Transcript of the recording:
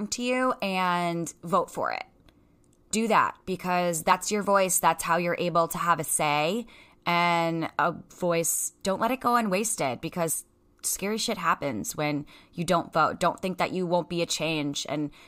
to you and vote for it. Do that because that's your voice, that's how you're able to have a say and a voice. Don't let it go unwasted because scary shit happens when you don't vote. Don't think that you won't be a change. And,